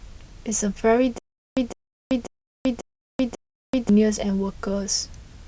it's a very engineers and workers